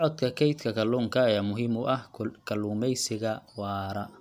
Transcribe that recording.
socodka kaydka kalluunka ayaa muhiim u ah kalluumaysiga waara.